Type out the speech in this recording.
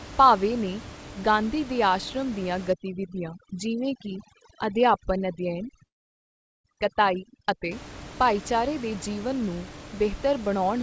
ਭਾਵੇ ਨੇ ਗਾਂਧੀ ਦੇ ਆਸ਼ਰਮ ਦੀਆਂ ਗਤੀਵਿਧੀਆਂ ਜਿਵੇਂ ਕਿ- ਅਧਿਆਪਨ ਅਧਿਐਨ, ਕਤਾਈ ਅਤੇ ਭਾਈਚਾਰੇ ਦੇ ਜੀਵਨ ਨੂੰ ਬਿਹਤਰ ਬਣਾਉਣ